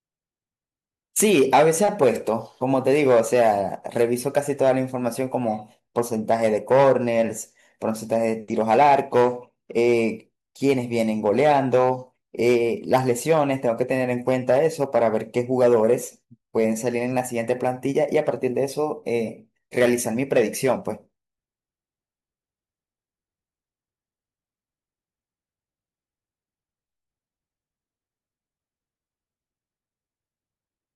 Sí, a veces apuesto, como te digo, o sea, reviso casi toda la información como porcentaje de corners, porcentaje de tiros al arco, eh, quiénes vienen goleando, eh, las lesiones, tengo que tener en cuenta eso para ver qué jugadores pueden salir en la siguiente plantilla y a partir de eso eh, realizar mi predicción, pues.